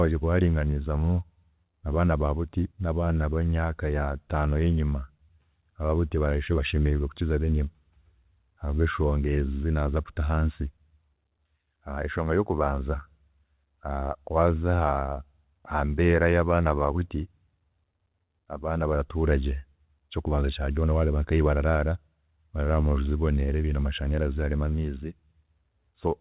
buti wabaringanizamu nabaana aba buti nabaana abemyaaka yataano yenyima, aba buti bashemeriirwe kukiza abenyima, ahabweshonga ezinaza kutaha'nsi, eshonga yokubanza kya byoona wareeba nka ahu bararaara, bararaara munju ziboniire biine amashanyarazi, biine amaizi, so